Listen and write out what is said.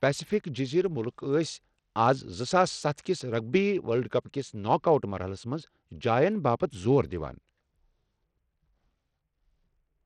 Pacific جٔزیٖرٕ مُلٕک ٲسۍ آز زٕ ساس ستھ کس رگبی ورلڈ کپ کِس ناک آوٹ مرحلَس منٛز جاین باپتھ زور دِوان۔